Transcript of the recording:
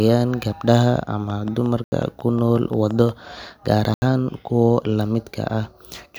sifeeyaan gabdhaha ama dumarka ku nool nolol waddo, gaar ahaan kuwa la mid ah